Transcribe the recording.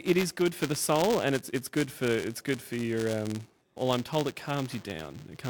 it is good for the soul, and it's it's good for it's good for your um, well, I'm told it calms you down. It calms